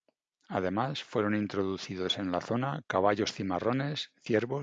Además, fueron introducidos en la zona caballos cimarrones, ciervos